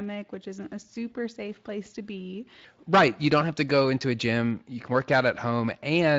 which isn't a super safe place to be. Right, you don't have to go into a gym. You can work out at home, and